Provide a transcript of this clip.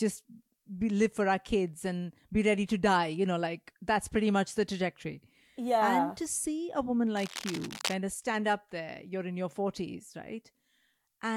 just be, live for our kids and be ready to die. You know, like that's pretty much the trajectory. Yeah. And to see a woman like you kind of stand up there, you're in your 40s, right?